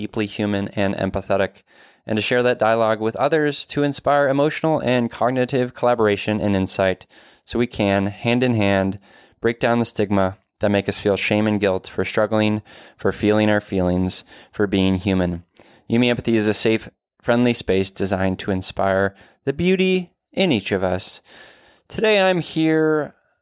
deeply human and empathetic, and to share that dialogue with others to inspire emotional and cognitive collaboration and insight so we can, hand in hand, break down the stigma that make us feel shame and guilt for struggling, for feeling our feelings, for being human. You, Me, Empathy is a safe friendly space designed to inspire the beauty in each of us. Today I'm here